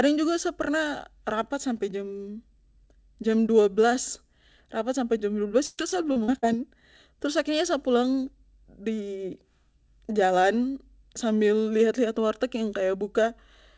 kadang juga sa pernah rapat sampe jam jam dua belas jam dua belas itu sa belum makan trus akhirnya sa pulang di jalan sambil liat liat warteg yang kaya buka